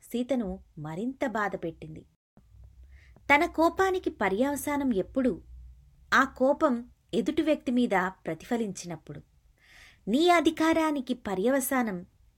సీతను మరింత బాధపెట్టింది తన కోపానికి పర్యవసానం ఎప్పుడు ఆ కోపం ఎదుటి వ్యక్తి మీద ప్రతిఫలించినప్పుడు నీ అధికారానికి పర్యవసానం